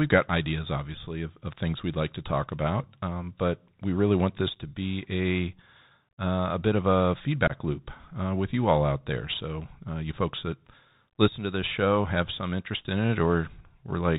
we've got ideas obviously of, of things we'd like to talk about, um, but we really want this to be a uh, a bit of a feedback loop uh, with you all out there. So uh, you folks that listen to this show have some interest in it, or were like,